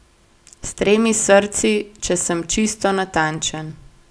S tremi srci, če sem čisto natančen.